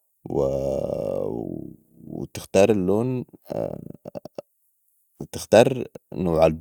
وتختار الون وتختار نوع